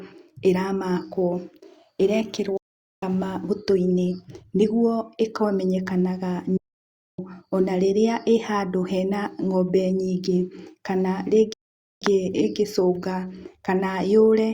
ĩramakwo. Ĩrekĩrwo arama gũtũ-inĩ nĩgwo ĩkamenyekanaga ona rĩrĩa ĩ handũ hena ng'ombe nyingĩ, kana rĩngĩ ĩngĩ, ingĩcũnga kana yũre